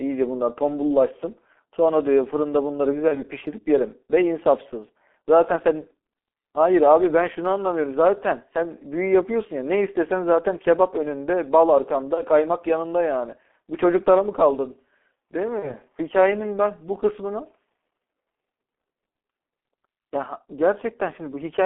iyice bunlar tombullaşsın. Sonra diyor fırında bunları güzel bir pişirip yerim. Be insafsız. Zaten sen Hayır abi ben şunu anlamıyorum. Zaten sen büyü yapıyorsun ya. Ne istesen zaten kebap önünde, bal arkanda, kaymak yanında yani. Bu çocuklara mı kaldın? Değil mi? Hikayenin ben bu kısmına ya ha- gerçekten şimdi bu hikayenin